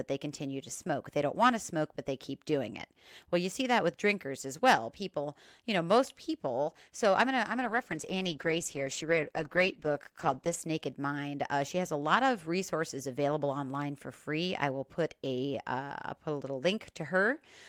but they continue to smoke. They don't want to smoke, but they keep doing it. Well, you see that with drinkers as well. People, you know, most people. So I'm gonna I'm gonna reference Annie Grace here. She wrote a great book called This Naked Mind. Uh, she has a lot of resources available online for free. I will put a uh, put a little link to her